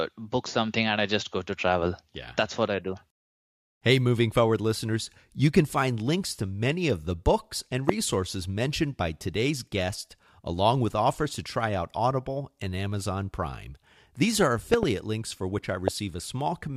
book something and i just go to travel yeah that's what i do Hey, moving forward listeners, you can find links to many of the books and resources mentioned by today's guest along with offers to try out Audible and Amazon Prime. These are affiliate links for which I receive a small